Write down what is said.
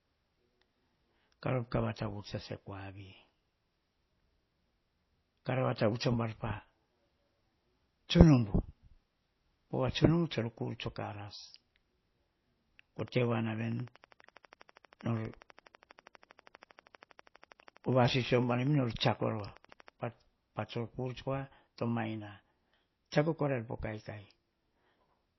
kaia op ka vata vuts sa e kua vi, ka ra vatavuts sa buar pa tsunumbu, po wa tsunumbu tson kurats or karas tevanaveni oh vasisio buanavi nor tsiako rova pastor kuruts voa to maina. Tsiako korair po kaikai